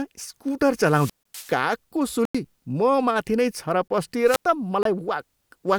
scooter कागको सुली ममाथि नै छरपस्टिएर त मलाई वाकवाकी